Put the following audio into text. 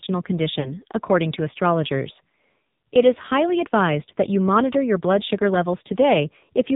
condition, according to astrologers. It is highly advised that you monitor your blood sugar levels today if you